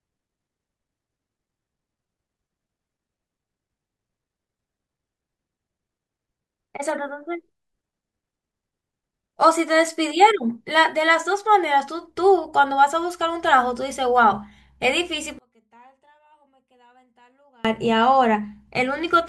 Exacto, O si te despidieron. La- de las dos maneras, tú, tú cuando vas a buscar un trabajo, tú dices, wow, es difícil porque tal trabajo me quedaba en tal lugar y ahora el único